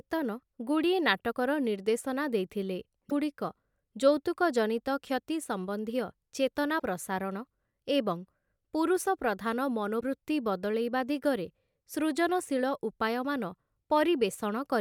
ଚେତନଗୁଡ଼ିଏ ନାଟକର ନିର୍ଦ୍ଦେଶନା ଦେଇଥିଲେ, ଯେଉଁଗୁଡ଼ିକ ଯୌତୁକଜନିତ କ୍ଷତି ସମ୍ବନ୍ଧୀୟ ଚେତନା ପ୍ରସାରଣ ଏବଂ ପୁରୁଷ ପ୍ରଧାନ ମନୋବୃତ୍ତି ବଦଳେଇବା ଦିଗରେ ସୃଜନଶୀଳ ଉପାୟମାନ ପରିବେଷଣ